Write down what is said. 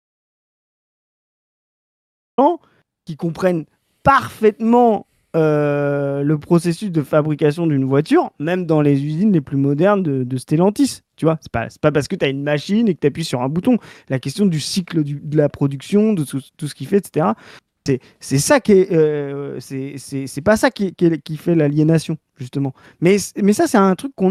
mecs gens qui comprennent parfaitement euh, le processus de fabrication d'une voiture, même dans les usines les plus modernes de, de Stellantis. Tu vois, c'est pas, pas parce que tu as une machine et que tu appuies sur un bouton. La question du cycle de la production, de tout, tout, ce qu'il fait, etc c'est ça qui est euh, c'est pas ça qui, qui, fait l'aliénation justement mais mais ça c'est un truc qu'on